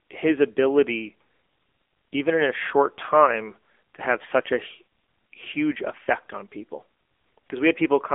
his ability, even in a short time, to have such a huge effect on people. Because we had people come